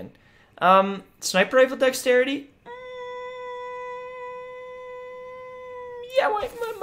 Um, sniper rifle dexterity. Mm, yeah, might,